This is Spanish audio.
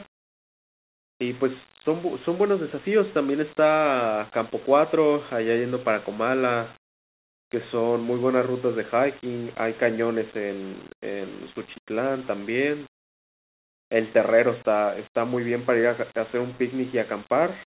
Y pues son, bu- son buenos desafíos. También está Campo 4 allá yendo para Comala, que son muy buenas rutas de hiking. Hay cañones en, en Suchitlán también. El Terrero está, está muy bien para ir a, ca- a hacer un picnic y acampar.